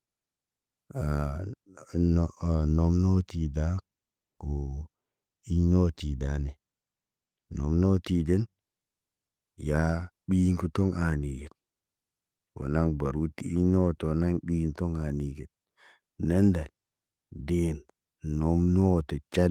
Hesitation, naŋg no ti da, woo iɲ ɲoti daane. No nooti den, yaa ɓi gotoŋg ay niyet. Wo naŋg baruti iŋg noto naŋg ɓi toŋg hanige. Neen ndel, deen no nooti cal.